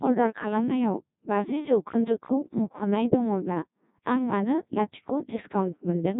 Order खालामनायाव बाजि जौखोन्दोखौ मुंख'नाय दङब्ला, आं मानो लाथिख' डिसकाउन्ट मोनदों?